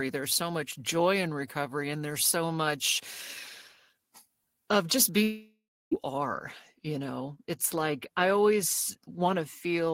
There's so much joy in recovery, and there's so much of just being are you know it's like i always want to feel